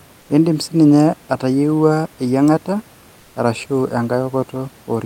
Indim sininye atayieuwua eyiangata arashu engae okoto